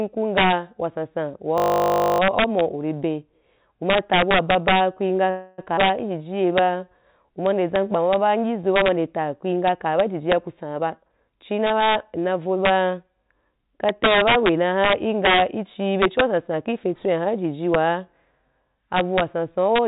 ku ngeh wasansan wa au’ma uri ben uma ta bu wababa, kur ngah ka’aba ba ijiji ye ba, uma nde zampa ma ba ayyizu ba ma nde ta ku yi ngah ka’ba ijiji ku san’a ba. Chi na ba, nna voh dan, katay ba weh na’a igha ichi bechu wasansan ki fintwen ‘aha ijiji wa abu wasansan wa